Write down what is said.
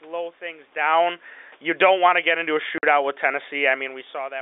slow things down. You don't want to get into a shootout with Tennessee. I mean, we saw that